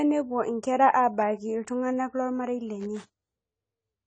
nepuo inkera abaiki iltung'anak loormarei lenye